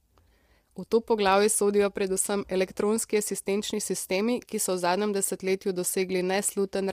V to poglavje sodijo predvsem elektronski asistenčni sistemi, ki so v zadnjem desetletju dosegli nesluten